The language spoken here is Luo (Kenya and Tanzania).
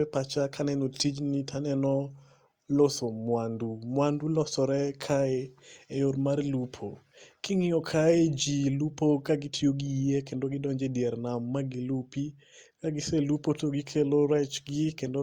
e pacha kaneno tijni taneno loso mwandu. Mwandu losore kae eyor mar lupo. King'iyo kae jii lupo kagitiyo gi yie kendo gidonje dier nam ma gilupi ka giselupo to gikelo rech gi kendo